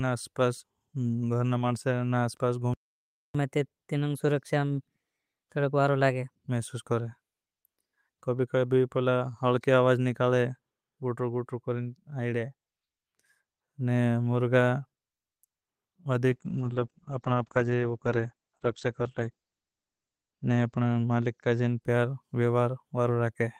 ना अस्पास, गोहरना मानस्य ना अस्पास भूमेते, तीनों सुरक्षाम तेरो वारो लागे मेसुस करें। कभी पहला हलकी आवाज निकालें, गुटर गुटर करें आईडे। मुर्गा अपना अपकाजे रक्षे कर लाई, ने अपना मालिक काजे प्यार, विवार वारोS लागे।